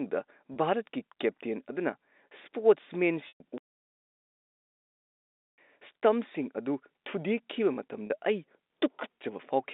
ꯚꯥꯔꯠꯀꯤ ꯀꯦꯞꯇꯦꯟ ꯑꯗꯨꯅ, ꯁ꯭ꯄꯣꯔꯠꯃꯦꯟꯁꯤꯞ ꯁ꯭ꯇꯝꯞꯁꯤꯡ ꯑꯗꯨ ꯊꯨꯗꯦꯛꯈꯤꯕ ꯃꯇꯝꯗ ꯑꯩ ꯇꯨꯀꯠꯆꯕ ꯐꯥꯎꯈꯤ꯫